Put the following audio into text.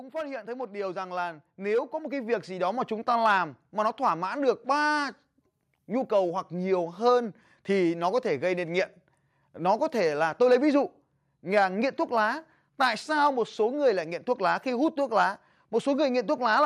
cũng phát hiện thấy một điều rằng là nếu có một cái việc gì đó mà chúng ta làm mà nó thỏa mãn được ba nhu cầu hoặc nhiều hơn thì nó có thể gây nên nghiện nó có thể là tôi lấy ví dụ nhà nghiện thuốc lá tại sao một số người lại nghiện thuốc lá khi hút thuốc lá một số người nghiện thuốc lá là